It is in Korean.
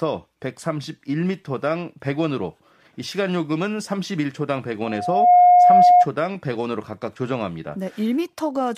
131m당 100원으로 이 시간 요금은 31초당 100원에서 30초당 100원으로 각각 조정합니다. 네, 1m가